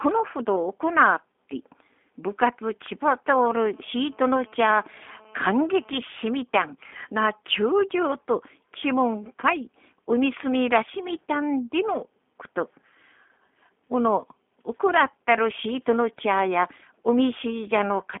このほど行っ部活千葉タオルシートの茶感激しみたんな中将と知門会海住らしみたんでのことこの怒らったるシートの茶や海しいじゃの方